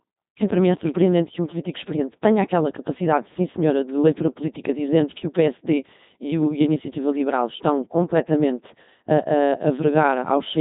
e para mim é surpreendente que um político experiente tenha aquela capacidade, sim senhora, de leitura política, dizendo que o PSD e, o, e a Iniciativa Liberal estão completamente a, a, a, vergar ao Chega